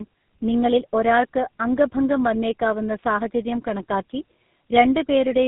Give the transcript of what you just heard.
നിങ്ങളിൽ ഒരാൾക്ക് അംഗഭംഗം വന്നേക്കാവുന്ന സാഹചര്യം കണക്കാക്കി രണ്ട് പേരുടെയും